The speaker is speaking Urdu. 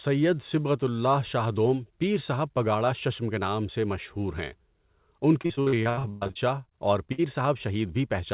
سید صبغت اللہ شاہ دوم ، پیر صاحب پگاڑا ششم کے نام سے مشہور ہیں۔ ان کی سورھیہ بادشاہ اور پیر صاحب شہید بھی پہچان